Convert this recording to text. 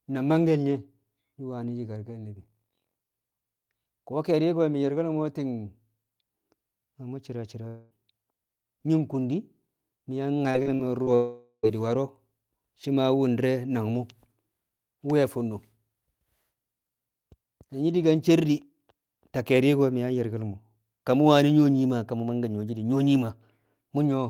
na mangke̱l ye̱ nyi̱ wani̱ nyi̱karke̱l ni̱bi̱ ko̱ ke̱e̱dṵ mi̱ ye̱rke̱l kumo̱ ti̱ng mṵ shi̱ra shi̱ra nyi̱ kun di mi̱ yang nyalke̱l dṵro̱ keedi waro̱ shi̱ ma wṵndɪre̱ nang mṵ nwe a fṵnṵng. Na nyi̱ di̱ ka cer di̱ ta ke̱e̱di̱ mi̱ yang yerkel mo ka wani̱ nyṵwo̱ nyii Maa ka mangke̱ nyṵwo nyii Maa, mṵ nyṵwo̱?